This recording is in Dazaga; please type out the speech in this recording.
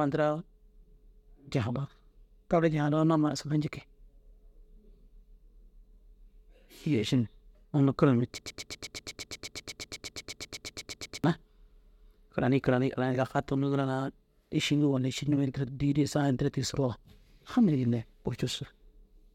ntiraa jahala. Teere jiran unnu amma ru saga nciki. unnu kira mire ginna kiranii kiranii kiranii iše num wulla êširin ini tira dîiree saa ini tira tiisiroo hamdûlilai buru cusu.